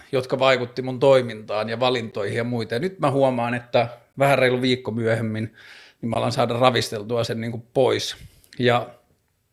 jotka vaikutti mun toimintaan ja valintoihin ja muita. Ja nyt mä huomaan, että vähän reilu viikko myöhemmin, niin mä alan saada ravisteltua sen niin kuin pois. Ja